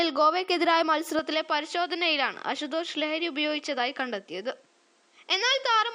ഗോവയ്ക്കെതിരായ മത്സരത്തിലെ പരിശോധനയിലാണ് അശുതോഷ് ലഹരി ഉപയോഗിച്ചതായി കണ്ടെത്തിയത് എന്നാൽ താരം